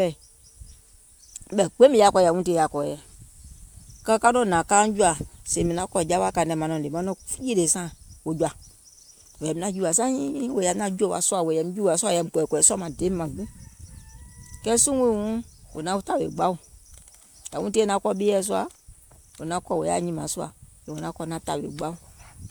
ɓɛ̀ gbiŋ mìŋ yaȧ kɔɔyɛ yȧwuŋ tìyèe yaȧ kɔɔyɛ, kɛɛ ka nɔŋ hnȧŋ kauŋ jòȧ, sèè maŋ kɔ̀ jawa kȧìŋ nɛ maŋ nɔŋ hnè maŋ yìlè saaȧŋ wò jɔ̀ȧ, wò yȧìm naȧŋ jùwìȧ sùȧ, kɛɛ suùŋ wii wuŋ wò naŋ tȧwè gbaù, yàwuŋ tìyèe naŋ kɔ̀ ɓieɛ̀ sùȧ, wò naŋ kɔ̀ wò yaȧ nyìmȧŋ sùȧ, wò naŋ kɔ̀ naŋ tȧwè gbaù.